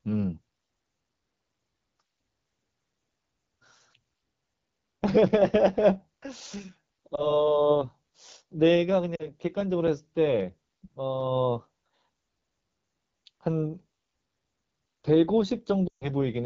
음. 어, 내가 그냥 객관적으로 했을 때, 어, 한 150 정도 보이긴